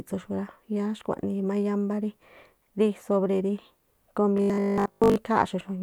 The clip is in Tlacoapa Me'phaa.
mi̱tsu xkui̱ rá. Yáá khuaꞌnii má yámbá rí sobre rí komídá rí naphú ikháa̱nꞌxu̱ꞌn